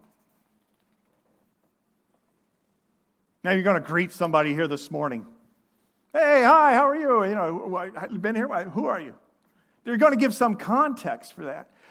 Now, you're going to greet somebody here this morning hey, hi, how are you? You know, been here? Who are you? They're going to give some context for that.